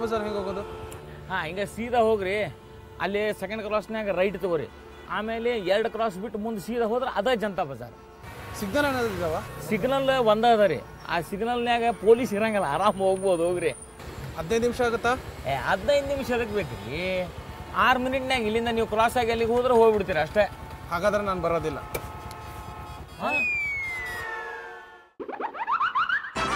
ಬಜಾರ್ ಹೆಂಗೆ ಹೋಗೋದು ಹಾಂ ಹಿಂಗೆ ಸೀದಾ ಹೋಗ್ರಿ ಅಲ್ಲಿ ಸೆಕೆಂಡ್ ಕ್ರಾಸ್ನಾಗ ರೈಟ್ ತಗೋರಿ ಆಮೇಲೆ ಎರಡು ಕ್ರಾಸ್ ಬಿಟ್ಟು ಮುಂದೆ ಸೀದಾ ಹೋದ್ರೆ ಅದೇ ಜನತಾ ಬಜಾರ್ ಸಿಗ್ನಲ್ ಅನ್ನೋದು ಸಿಗ್ನಲ್ ಒಂದೇ ಅದ ರೀ ಆ ಸಿಗ್ನಲ್ನಾಗ ಪೊಲೀಸ್ ಇರಂಗಿಲ್ಲ ಆರಾಮ ಹೋಗ್ಬೋದು ಹೋಗ್ರಿ ಹದಿನೈದು ನಿಮಿಷ ಆಗುತ್ತಾ ಏ ಹದಿನೈದು ನಿಮಿಷ ಅದಕ್ಕೆ ಬೇಕು ರೀ ಆರು ಮಿನಿಟ್ನಾಗ ಇಲ್ಲಿಂದ ನೀವು ಕ್ರಾಸ್ ಆಗಿ ಅಲ್ಲಿಗೆ ಹೋದ್ರೆ ಹೋಗ್ಬಿಡ್ತೀರಿ ಅಷ್ಟೇ ಹಾಗಾದ್ರೆ ನಾನು ಬರೋದಿಲ್ಲ ಹಾಂ